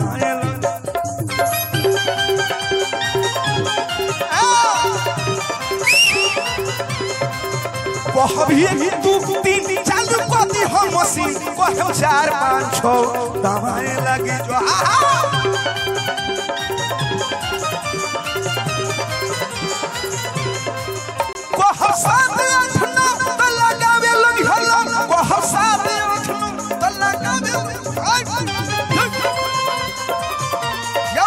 लग कहब तो ये दू दिन मशीन कहू चार पाँच छो दवाए लगी जो लगावे लगी हलो सात आठ नौ लगावे